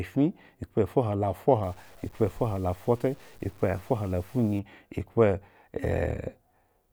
ekhpoefuhalafuha. ekhpoefuhalafute, ekhpoefuhalafunyi. ekhpoeh